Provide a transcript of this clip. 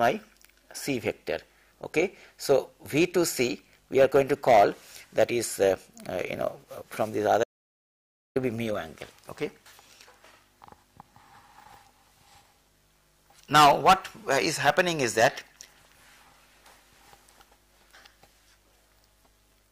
my c vector okay so v to c we are going to call that is uh, uh, you know from this other to be mu angle okay now what uh, is happening is that